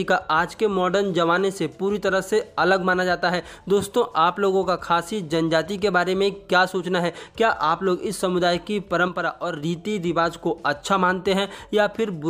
तरीका आज के मॉडर्न जमाने से पूरी तरह से अलग माना जाता है दोस्तों आप लोगों का खास आदिवासी जनजाति के बारे में क्या सोचना है क्या आप लोग इस समुदाय की परंपरा और रीति रिवाज को अच्छा मानते हैं या फिर